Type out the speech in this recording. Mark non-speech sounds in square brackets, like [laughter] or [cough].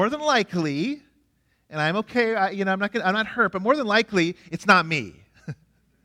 than likely, and I'm okay, I, you know, I'm not, gonna, I'm not hurt, but more than likely, it's not me, [laughs]